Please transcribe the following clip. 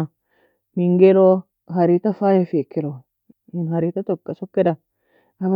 menga elou? خريطة faya feeik eloi, خريطةtouka sokeda ab